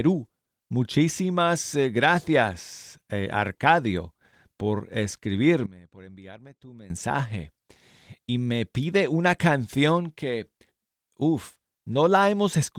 Perú. Muchísimas eh, gracias, eh, Arcadio, por escribirme, por enviarme tu mensaje. Y me pide una canción que, uff, no la hemos